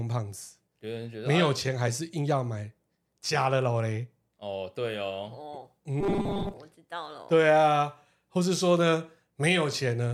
胖子，有人觉得没有钱还是硬要买假的老嘞，哦，对哦，哦，嗯，我知道了。对啊，或是说呢，没有钱呢，